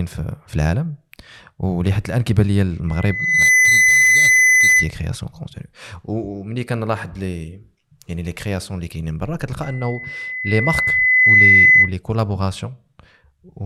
في العالم ولحد الان كيبان لي المغرب معطل بزاف تو سكي كرياسيون كونتوني وملي كنلاحظ لي يعني لي كرياسيون اللي كاينين برا كتلقى انه لي مارك ولي ولي كولابوراسيون